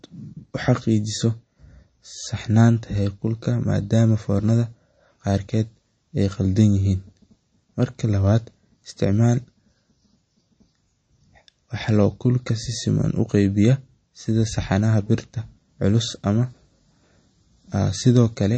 uxaqiijise madama fornada qarkeed aay qaldan yihiin, isticmaal saxama birta,